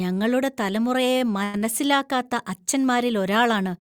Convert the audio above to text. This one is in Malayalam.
ഞങ്ങളുടെ തലമുറയെ മനസ്സിലാക്കാത്ത അച്ഛന്മാരിൽ ഒരാളാണ്